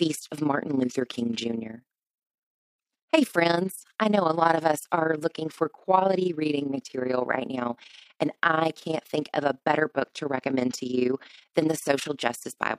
feast of Martin Luther King Jr. Hey, friends, I know a lot of us are looking for quality reading material right now, and I can't think of a better book to recommend to you than the Social Justice Bible